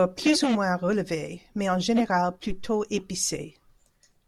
plus ou moins relevé, mais en général plutôt épicé.